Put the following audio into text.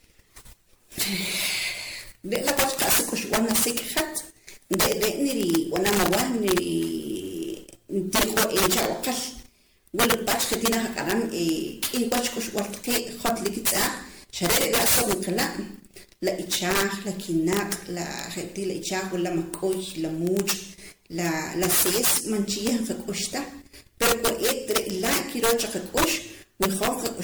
Re' la wacha qa'sa k'uxb'al nasik' hat re' re' nirib'anam awah tiriq'o'eem cha ab'aqel wula pach je' tii naqaq'aram ke k'ih wach k'uxb'al taqee' jotla kitz'aaq xare' re' laa' suq nqila' la ichaaj la kinaq' je' tii la ichaj wula la mahk'uy je' tii la muuch' la sees man cha yah nqak'ux ta pero kore'eet re' laa kiroo cha qak'ux wi hoj